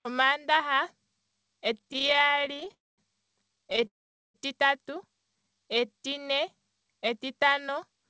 Omaandaha, etiyali, etitatu, etine, etitano,